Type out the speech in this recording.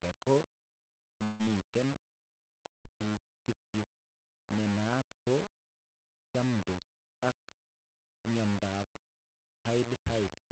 ko miten korootiik kityo ne naat ko chamndos ak mnyandoap Hailey Hailey.